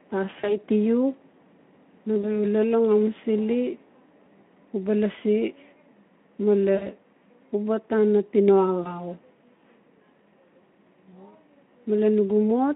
asaiti u nawe u lolong amusili uba lasi male uba tana tino axau. Male nugu mo